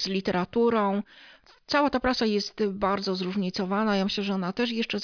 z, literaturą. Cała ta praca jest bardzo zróżnicowana. Ja myślę, że ona też jeszcze